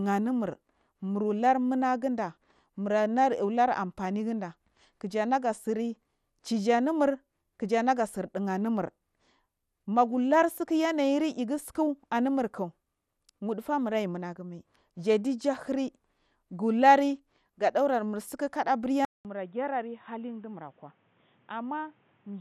ɗiyanumur humuragu glinda mura naluran fanighi ɗakyana gatsiri chijinurmur kija naga tsir ɗighanukur maghukurtai kiyanayi igutsiku amurka wudu famu aimuna gumai jadi iju hiri gulura ɗau ramur tsaku ka a ammajinagum